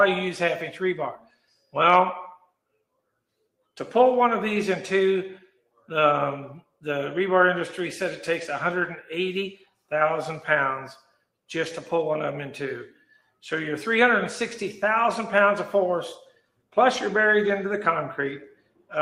do you use half inch rebar? Well, to pull one of these in two, um, the rebar industry said it takes 180,000 pounds just to pull one of them in two. So you're 360,000 pounds of force, plus you're buried into the concrete.